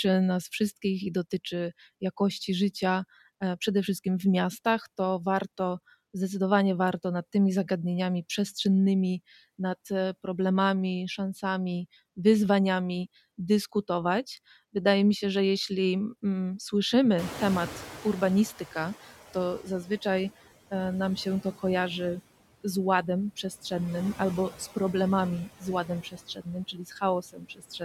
nas wszystkich i dotyczy jakości życia, e, przede wszystkim w miastach, to warto, zdecydowanie warto nad tymi zagadnieniami przestrzennymi, nad e, problemami, szansami, wyzwaniami dyskutować. Wydaje mi się, że jeśli mm, słyszymy temat urbanistyka, to zazwyczaj e, nam się to kojarzy z ładem przestrzennym albo z problemami z ładem przestrzennym, czyli z chaosem przestrzennym.